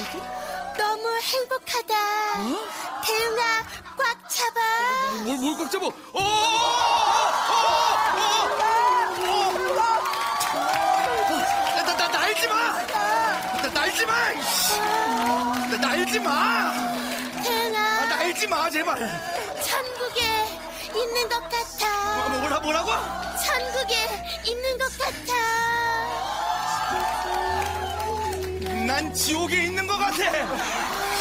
너무 행복하다. 태웅아꽉 잡아. 뭘, 뭐, 뭘꽉 뭐, 잡아? 어! 어! 어! 어! 날지 마! 나 날지 마! 나 날지 마! 대웅아. 아, 날지 마, 제발. 있는 것 같아. 뭐, 라 뭐라고? 천국에 있는 것 같아. 난 지옥에 있는 것 같아.